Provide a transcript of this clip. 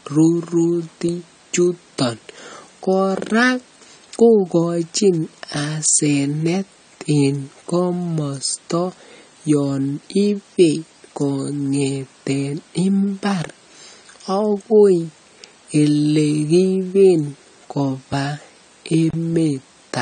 ruruti chuton, kora kokochin asenet en komosto yoon ibee kongeten imbar akoii elekiiben kobaa emetab